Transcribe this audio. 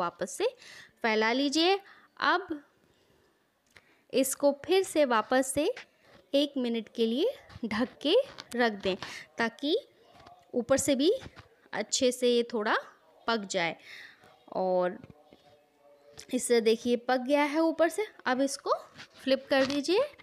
वापस से फैला लीजिए अब इसको फिर से वापस से एक मिनट के लिए ढक के रख दें ताकि ऊपर से भी अच्छे से ये थोड़ा पक जाए और इससे देखिए पक गया है ऊपर से अब इसको फ्लिप कर दीजिए